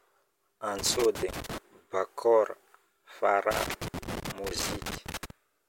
antsôdigny, bakora, farara, moziky